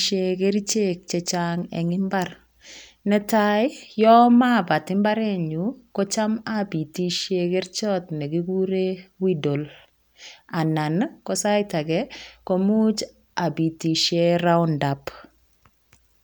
kerchek chechang' eng' imbar netai yo mapat mbarenyu ko cham apitishe kerchot nekikure weedall anan ko sait age komuch apitishe roundup